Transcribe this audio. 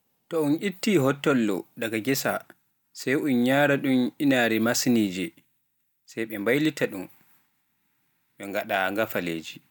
to on itti hottolo daga ngesa, sai njaaronɗum ngo masinaaji se mɓe ɓaylitaa dum ɓe ndaɗa ngafaleeji.